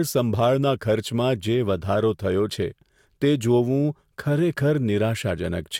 સંભાળના ખર્ચમાં જે વધારો થયો છે તે જોવું ખરેખર નિરાશાજનક છે.